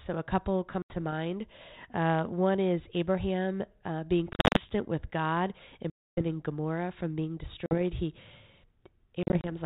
So, a couple come mind. Uh, one is Abraham uh, being persistent with God and preventing Gomorrah from being destroyed. He Abraham's